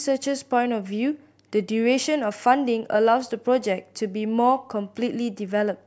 researcher's point of view the duration of funding allows the project to be more completely developed